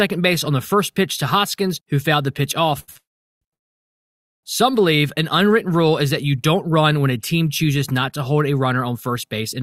second base on the first pitch to Hoskins, who fouled the pitch off. Some believe an unwritten rule is that you don't run when a team chooses not to hold a runner on first base in